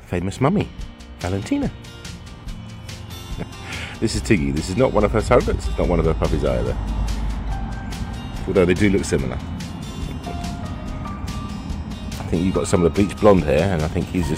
Famous mummy, Valentina. This is Tiggy. This is not one of her surrogates. It's not one of her puppies either. Although they do look similar. I think you've got some of the bleach blonde hair, and I think he's just